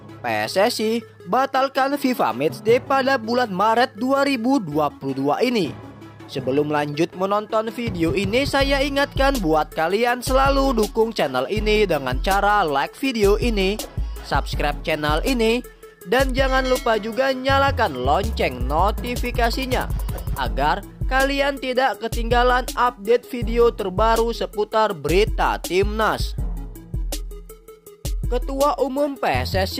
PSSI batalkan FIFA Matchday pada bulan Maret 2022 ini. Sebelum lanjut menonton video ini, saya ingatkan buat kalian selalu dukung channel ini dengan cara like video ini, subscribe channel ini, dan jangan lupa juga nyalakan lonceng notifikasinya agar kalian tidak ketinggalan update video terbaru seputar berita timnas. Ketua Umum PSSI